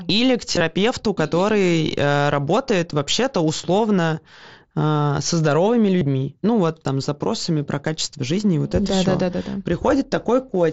или к терапевту, который э, работает вообще-то условно а, со здоровыми людьми. Ну вот там с запросами про качество жизни и вот это да, все. Да, да, да, да. Приходит такой